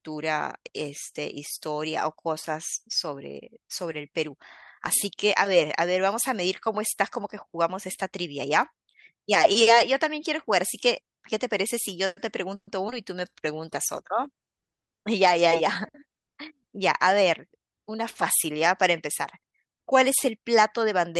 cultura, este, historia o cosas sobre, sobre el Perú. Así que, a ver, a ver, vamos a medir cómo estás, como que jugamos esta trivia, ¿ya? Ya, y ya, yo también quiero jugar, así que, ¿qué te parece si yo te pregunto uno y tú me preguntas otro? Ya, ya, ya. Ya, a ver, una facilidad para empezar. ¿Cuál es el plato de bandera